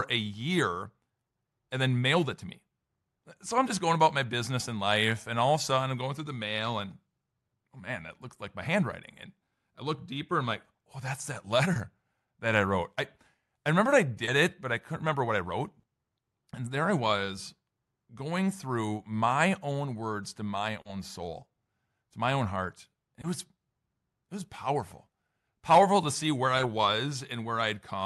a year and then mailed it to me. So I'm just going about my business and life, and all of a sudden I'm going through the mail, and oh man, that looks like my handwriting. And I look deeper, and I'm like, oh, that's that letter that I wrote. I, I remembered I did it, but I couldn't remember what I wrote. And there I was going through my own words to my own soul, to my own heart, it was it was powerful. Powerful to see where I was and where I'd come,